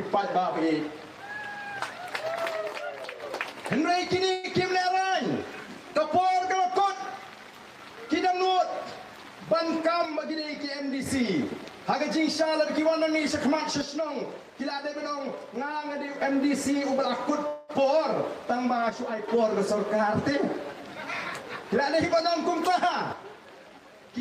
ปัดบาบี kini kim lerang kepor kelokot kidang nut bankam bagi lah ni ki MDC Haga jing sya la ki ni sa khmat kila de benong nga di MDC ubal akut por tang ba su ai por ke sarkar te kila de hipo nong kum ta